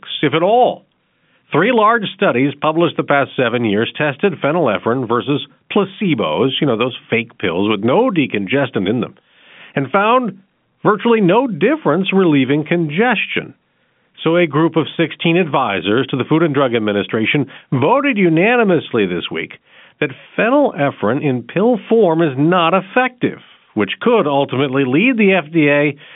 if at all. Three large studies published the past seven years tested phenylephrine versus placebos, you know, those fake pills with no decongestant in them, and found virtually no difference relieving congestion. So, a group of 16 advisors to the Food and Drug Administration voted unanimously this week that phenylephrine in pill form is not effective which could ultimately lead the FDA